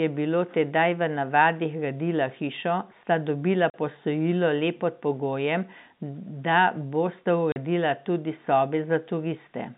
je bilo tedaj v navadi, gradila hišo, sta dobila posojilo le pod pogojem, da bosta uredila tudi sobe za turiste.